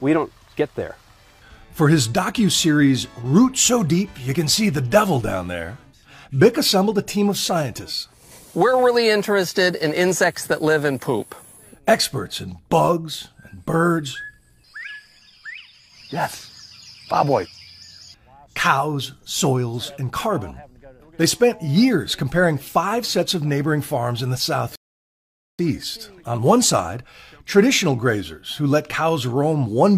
we don't get there. For his docu-series Root So Deep You Can See the Devil Down There, Byck assembled a team of scientists. We're really interested in insects that live in poop. Experts in bugs and birds. Yes, bobwhite. Cows, soils, and carbon. They spent years comparing five sets of neighboring farms in the southeast. On one side, traditional grazers who let cows roam one